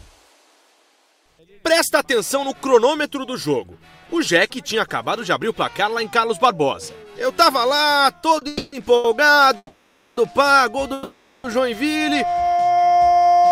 Presta atenção no cronômetro do jogo. O Jack tinha acabado de abrir o placar lá em Carlos Barbosa. Eu tava lá, todo empolgado, pá, gol do Joinville,